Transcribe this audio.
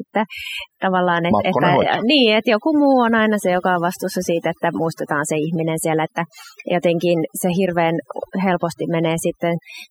siitä tavallaan, että, että, niin, että joku muu on aina se, joka on vastuussa siitä, että muistetaan se ihminen siellä, että jotenkin se hirveän helposti menee sitten